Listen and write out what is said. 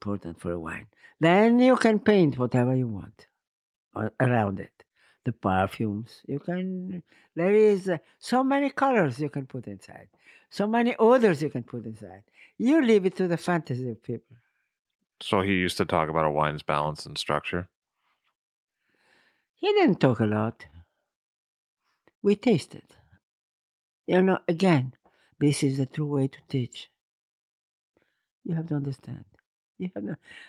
important for a wine. Then you can paint whatever you want around it the perfumes. You can, there is uh, so many colors you can put inside, so many odors you can put inside. You leave it to the fantasy of people. So he used to talk about a wine's balance and structure? He didn't talk a lot. We tasted. You know, again, this is the true way to teach. You have to understand. You have to